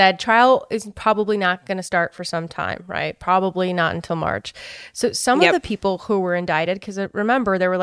said, trial is probably not going to start for some time, right? Probably not until March. So, some yep. of the people who were indicted, because uh, remember, there were